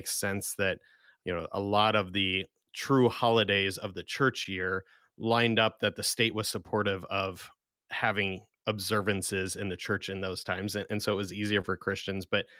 sense that, you know, a lot of the true holidays of the church year lined up that the state was supportive of having observances in the church in those times. And, and, so it was easier for Christians. But